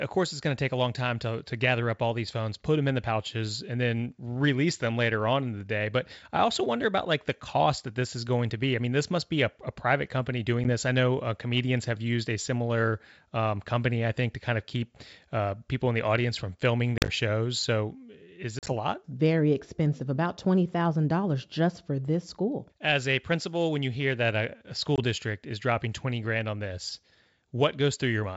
of course, it's going to take a long time to, to gather up all these phones, put them in the pouches, and then release them later on in the day. But I also wonder about like the cost that this is going to be. I mean, this must be a, a private company doing this. I know uh, comedians have used a similar um, company, I think, to kind of keep uh, people in the audience from filming their shows. So, is this a lot? Very expensive, about $20,000 just for this school. As a principal, when you hear that a, a school district is dropping 20 grand on this, what goes through your